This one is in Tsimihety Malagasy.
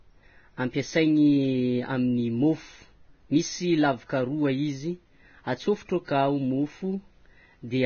ampiasaina amin'ny mofo misy lavaka roa izy atsofotro akao mofo, de